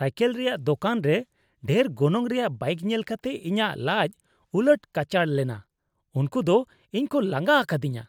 Cycle ᱨᱮᱭᱟᱜ ᱫᱳᱠᱟᱱ ᱨᱮ ᱰᱷᱮᱨ ᱜᱚᱱᱚᱝ ᱨᱮᱭᱟᱜ ᱵᱟᱭᱤᱠ ᱧᱮᱞ ᱠᱟᱛᱮ ᱤᱧᱟᱹᱜ ᱞᱟᱡᱽ ᱩᱞᱟᱹᱴ ᱠᱟᱪᱷᱟᱲ ᱞᱮᱱᱟ ᱾ ᱩᱱᱠᱩ ᱫᱚ ᱤᱧ ᱠᱚ ᱞᱟᱸᱜᱟ ᱟᱠᱟᱫᱤᱧᱟᱹ ᱾